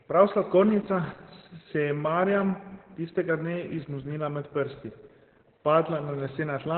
Prav sladkornica se je Marjam tistega dne izmuznila med prsti, padla na lesena tla